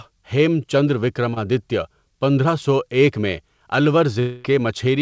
ham Chandra Vikramaditya پندرہ سو ایک میں الور کے مچھیری